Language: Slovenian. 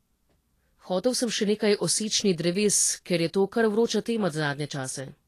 Hotel sem še nekaj o sečnji dreves, ker je to kar vroča tema zadnje čase.